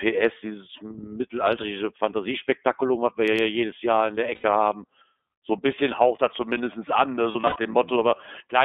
MPS, dieses mittelalterliche Fantasiespektakulum, was wir ja jedes Jahr in der Ecke haben. So ein bisschen haucht das zumindest an, ne? so nach dem mhm. Motto. Aber klar,